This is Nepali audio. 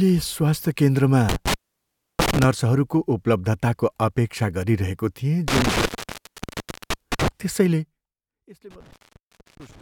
स्वास्थ्य केन्द्रमा नर्सहरूको उपलब्धताको अपेक्षा गरिरहेको थिएँ त्यसैले यसले